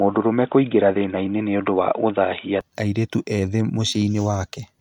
Mũndũrũme kũingĩra thĩna-inĩ nĩ ũndũ wa gũthahia airĩtu ethĩ mũciĩ-inĩ wake